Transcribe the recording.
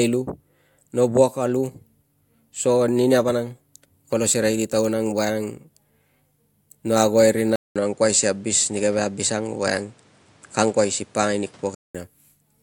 nei lu, no wuak a lu so ninia vanang kolo serei si taun ang voiang no ago e rina na no angkuai si abis ani keve abis ang voiang ka angkuai si pakangai nig pok e rina